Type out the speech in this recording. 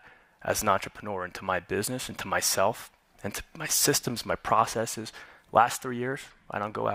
as an entrepreneur into my business, into myself, into my systems, my processes. Last three years, I don't go